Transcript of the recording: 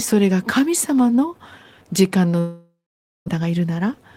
それが神様の時間のたがいるなら